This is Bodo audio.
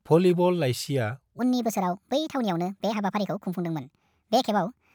भलिबल लाइसिया उन्नि बोसोराव बै थावनियावनो बे हाबाफारिखौ खुंफुंदोंमोन, बे खेबाव